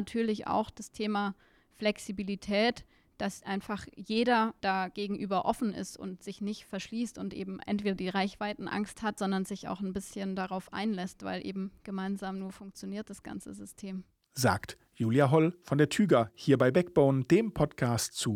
natürlich auch das Thema Flexibilität dass einfach jeder da gegenüber offen ist und sich nicht verschließt und eben entweder die Reichweitenangst hat, sondern sich auch ein bisschen darauf einlässt, weil eben gemeinsam nur funktioniert das ganze System sagt Julia Holl von der Tüger hier bei Backbone, dem Podcast zu